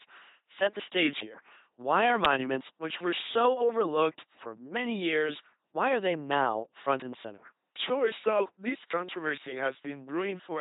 set the stage here. Why are monuments, which were so overlooked for many years, why are they now front and center? Sure. So this controversy has been brewing for